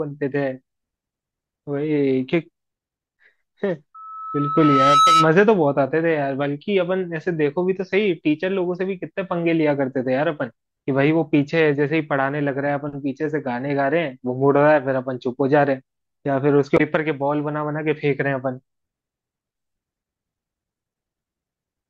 बनते थे भाई कि बिल्कुल यार पर मजे तो बहुत आते थे यार बल्कि अपन ऐसे देखो भी तो सही टीचर लोगों से भी कितने पंगे लिया करते थे यार अपन कि भाई वो पीछे है जैसे ही पढ़ाने लग रहा है अपन पीछे से गाने गा रहे हैं वो मुड़ रहा है फिर अपन चुप हो जा रहे हैं या फिर उसके पेपर के बॉल बना बना के फेंक रहे हैं अपन